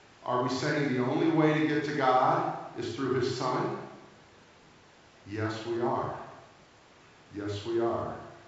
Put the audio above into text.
Are we saying the only way to get to God is through His Son? Yes, we are. Yes, we are.